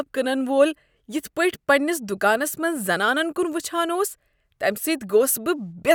کٕنن وول یِتھ پاٹھۍ پننِس دکانس منز زنانن کُن وچھان اوس تَمِہ سۭتۍ گوس بہٕ بے